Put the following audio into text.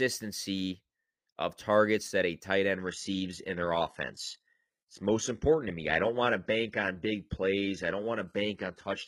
consistency of targets that a tight end receives in their offense. It's most important to me. I don't want to bank on big plays. I don't want to bank on touchdowns